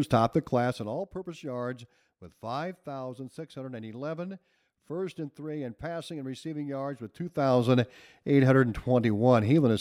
top the class in all purpose yards with 5,611 first and three in passing and receiving yards with 2,821. Heelan is